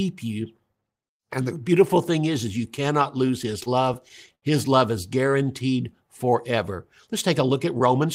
keep you. And the beautiful thing is, is you cannot lose his love. His love is guaranteed forever. Let's take a look at Romans